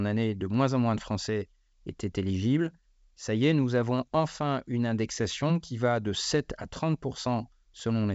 année, de moins en moins de Français étaient éligibles. Ça y est, nous avons enfin une indexation qui va de 7 à 30 selon les